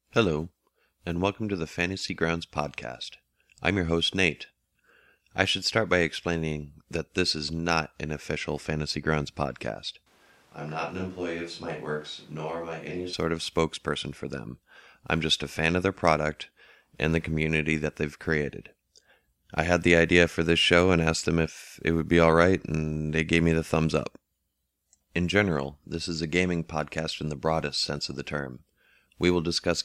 Hello, and welcome to the Fantasy Grounds podcast. I'm your host, Nate. I should start by explaining that this is not an official Fantasy Grounds podcast. I'm not an employee of Smiteworks, nor am I any sort of spokesperson for them. I'm just a fan of their product and the community that they've created. I had the idea for this show and asked them if it would be alright, and they gave me the thumbs up. In general, this is a gaming podcast in the broadest sense of the term. We will discuss